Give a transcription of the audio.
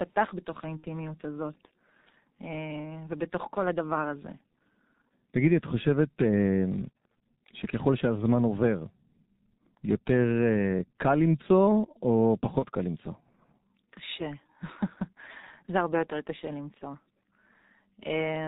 אפתח בתוך האינטימיות הזאת, אה, ובתוך כל הדבר הזה. תגידי, את חושבת אה, שככל שהזמן עובר, יותר קל למצוא או פחות קל למצוא? קשה. זה הרבה יותר קשה למצוא. אמ,